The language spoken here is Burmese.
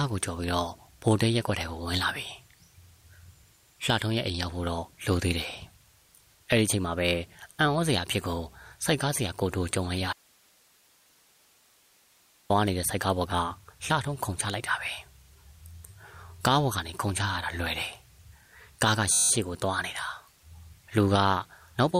ားကိုကျော်ပြီးတော့ဗိုလ်တဲရက်ွက်ထဲကိုဝင်လာပြီ။လှထုံးရဲ့အိမ်ရောက်ဖို့တော့လိုသေးတယ်။အဲဒီချိန်မှာပဲအံ့ဩစရာဖြစ်ကုန်စိုက်ကားစရာကိုတူးကြုံလိုက်ရွားနေတဲ့စိုက်ကားဘော်ကလှထုံးခုန်ချလိုက်တာပဲကားဘော်ကနေခုန်ချရတာလွယ်တယ်ကားကရှေ့ကိုသွားနေတာလူကနောက်ပု